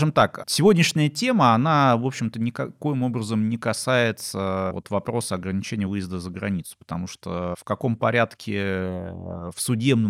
так, сегодняшняя тема, она, в общем-то, никаким образом не касается э, вот вопроса ограничения выезда за границу, потому что в каком порядке, э, в судебном